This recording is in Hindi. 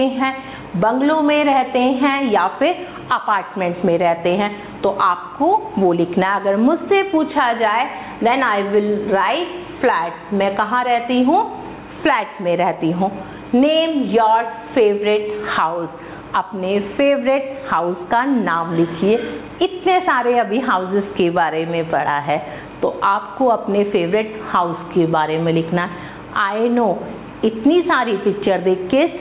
हैं बंगलों में रहते हैं या फिर अपार्टमेंट में रहते हैं तो आपको वो लिखना है अगर मुझसे पूछा जाए then I will write flat मैं कहाँ रहती हूँ फ्लैट में रहती हूँ नेम योर फेवरेट हाउस अपने फेवरेट हाउस का नाम लिखिए इतने सारे अभी हाउसेस के बारे में पढ़ा है तो आपको अपने फेवरेट हाउस के बारे में लिखना आई नो इतनी सारी पिक्चर देख के